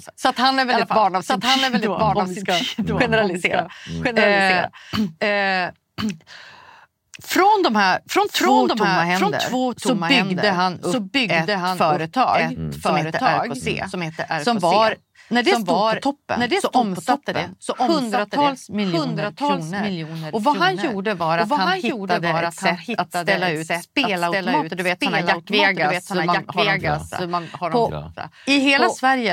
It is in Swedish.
så. I alla fall. Så att han är väl ett barn av sin tid då, mm. om vi ska mm. generalisera. Eh, Från, de här, från två tomma händer så byggde han upp ett företag mm. som heter RKC. Som var, när det stod på toppen så omsatte det hundratals miljoner kronor. Och Vad han gjorde var att han hittade ett sätt att ställa ut spelautomater, du vet såna Jack Vegas, man har dem ja. på,